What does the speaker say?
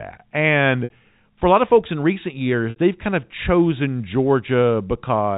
that. And for a lot of folks in recent years, they've kind of chosen Georgia because